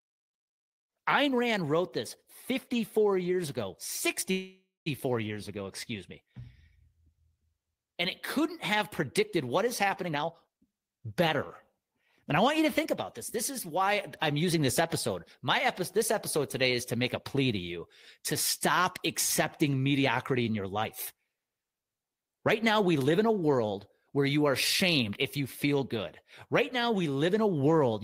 Ayn Rand wrote this 54 years ago, 64 years ago, excuse me. And it couldn't have predicted what is happening now better. And I want you to think about this. This is why I'm using this episode. My episode, this episode today is to make a plea to you to stop accepting mediocrity in your life. Right now, we live in a world where you are shamed if you feel good. Right now, we live in a world